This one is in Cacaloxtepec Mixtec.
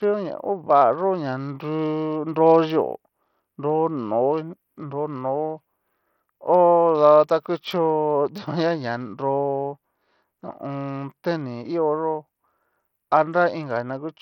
ña ovayó ña nro yú'o nro no'o, ho davo ta kuchó tanguan ña nro ho o on. tenis iho yó, a nra inka na kuchó